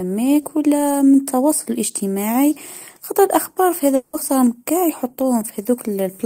تمك ولا من تواصل الإجتماعي خطرت أخبار في هذا الوقت صار كان يحطوهم في هذوك البلايص